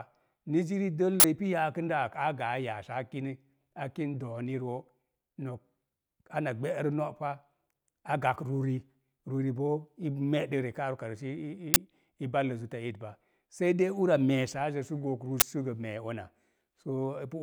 Ni ziri dəllə ipu yaakəndə ak, agə a yaa saa kini a kin dooni roo. nok ana gbe'rə no’ pa, a gak ruuri, ruuri boo i me'də reka ar wearə sii ii ballə zutta iit pa, sei dei ura meesaazə sə gok ruz sə gə mee una. Soo epu